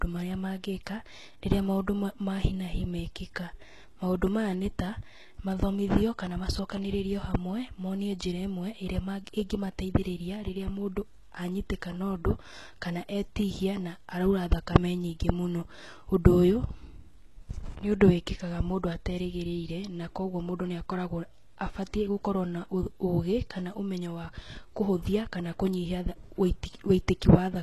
marĩa mangĩka rĩrĩa maũndũ ma hi na hi mekĩka. Mũndũ maya nĩ ta mathomithio kana macokanĩririo hamwe monio njĩra ĩmwe ĩrĩa ĩngĩmateithĩrĩria rĩrĩ mũndũ anyitĩkana ũndũ, kana etihia na araura thakame nyingĩ mũno. Ũndũ ũyũ nĩ ũndũ wĩkĩkaga mũndũ aterĩgĩrĩire, na koguo mũndũ nĩ abataiĩ gũkorwo na ũgĩ kana ũmenyo wa kũhũithia kana kũnyihiaũitĩki wa